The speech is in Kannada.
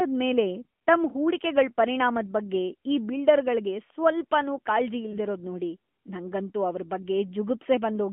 ಮೇಲೆ ತಮ್ ಹೂಡಿಕೆಗಳ್ ಪರಿಣಾಮದ್ ಬಗ್ಗೆ ಈ ಬಿಲ್ಡರ್ಗಳ್ಗೆ ಸ್ವಲ್ಪನೂ ಕಾಳ್ಜಿ ಇಲ್ದಿರೋದ್‌ ನೋಡಿ ನಂಗಂತೂ ಅವ್ರ್‌ ಬಗ್ಗೆ ಜುಗುಪ್ಸೆ ಬಂದೋಗಿದೆ.